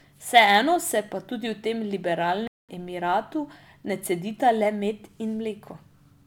Vseeno se pa tudi v tem liberalnem emiratu ne cedita le med in mleko.